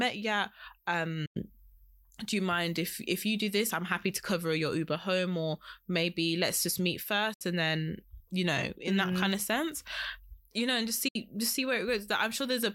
met yet, um do you mind if if you do this? I'm happy to cover your Uber home or maybe let's just meet first and then, you know, in that mm. kind of sense." You know, and just see just see where it goes. I'm sure there's a,